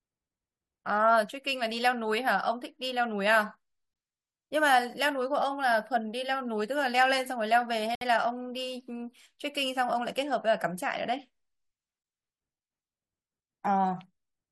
À, trekking là đi leo núi hả? Ông thích đi leo núi à? Nhưng mà leo núi của ông là thuần đi leo núi tức là leo lên xong rồi leo về hay là ông đi ừ, trekking xong ông lại kết hợp với cả cắm trại nữa đấy? Ờ,